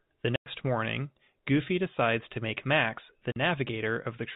The next morning, Goofy decides to make Max the navigator of the